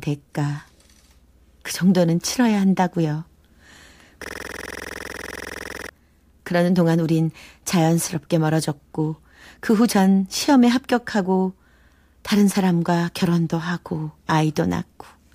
대가. 그 정도는 치러야 한다고요. 그러는 동안 우린 자연스럽게 멀어졌고 그 후 전 시험에 합격하고 다른 사람과 결혼도 하고 아이도 낳고